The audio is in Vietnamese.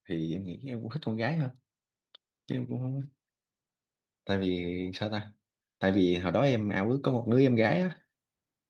thì em nghĩ em cũng thích con gái hơn chứ em cũng không tại vì sao ta tại vì hồi đó em ao ước có một đứa em gái á